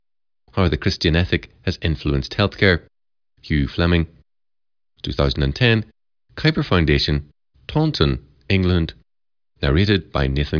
How the Christian Ethic Has Influenced Healthcare, Hugh Fleming. 2010, Kuyper Foundation, Taunton, England. Narrated by Nathan